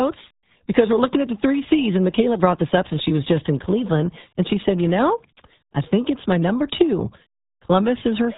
votes, because we're looking at the three C's. And Michaela brought this up since she was just in Cleveland. And she said, you know, I think it's my number two. Columbus is her